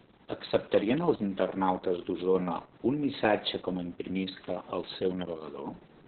Acceptarien els internautes d'Osona un missatge com imprimisca al seu navegador?